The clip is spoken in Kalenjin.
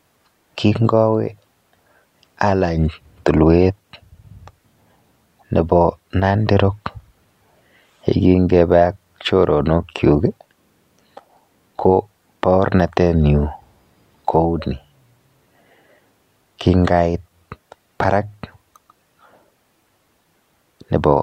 Kingowe alany tulwet nepo Nandi rock yekingepe ak choronokchuk ko baornatenyu kou ni; Kingait barak nepo